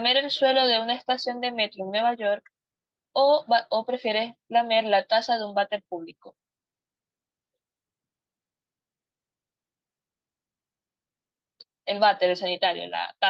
el suelo de una estación de metro en Nueva York o, va- o prefieres lamer la taza de un váter público? El váter, el sanitario, la